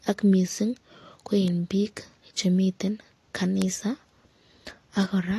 ak missing ko en biik chemiten kanisa ak kora